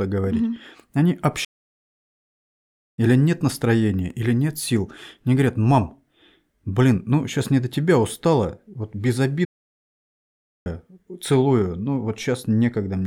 говорить, mm-hmm. они общаются, или нет настроения, или нет сил, они говорят, мам, блин, ну сейчас не до тебя устала, вот без обид, тебя, Целую. Ну, вот сейчас некогда мне,